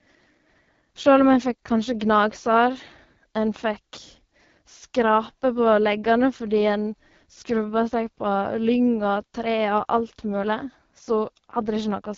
Sjøl om en fikk kanskje gnagsår, en fikk skraper på leggene fordi en skrubba seg på lyng og trær og alt mulig, så hadde det ikke noe å